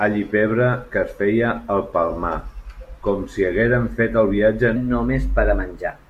allipebre que es feia al Palmar, com si hagueren fet el viatge només per a menjar.